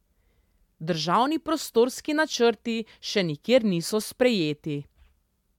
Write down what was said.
Državni prostorski načrti še nikjer niso sprejeti.